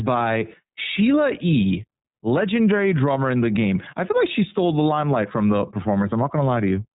by Sheila E, legendary drummer in the game. I feel like she stole the limelight from the performers. I'm not going to lie to you.